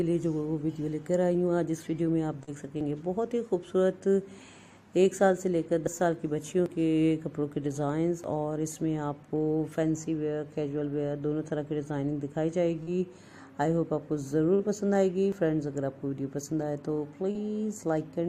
लिए जो वो वीडियो लेकर आई हूँ आज इस वीडियो में आप देख सकेंगे बहुत ही खूबसूरत एक साल से लेकर दस साल की बच्चियों के कपड़ों के डिज़ाइंस और इसमें आपको फैंसी वेयर कैजुअल वेयर दोनों तरह की डिज़ाइनिंग दिखाई जाएगी आई होप आपको ज़रूर पसंद आएगी फ्रेंड्स अगर आपको वीडियो पसंद आए तो प्लीज़ लाइक एंड